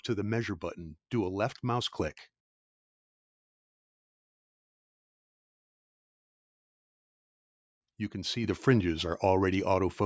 to the measure button, do a left mouse click. You can see the fringes are already